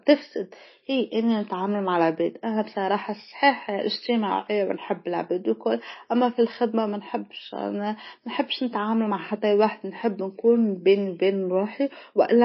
تفسد هي إني نتعامل مع العباد، أنا بصراحة صحيح إجتماعية ونحب العباد وكل، أما في الخدمة ما نحبش يعنى ما نحبش نتعامل مع حتى واحد نحب نكون بين-بين روحي، وإلا